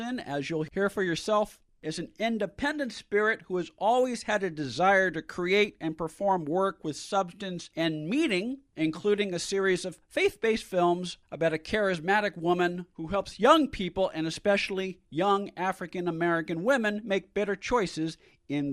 as you'll hear for yourself, is an independent spirit who has always had a desire to create and perform work with substance and meaning, including a series of faith based films about a charismatic woman who helps young people, and especially young African American women, make better choices in